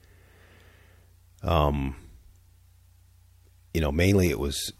Um, you know, mainly it was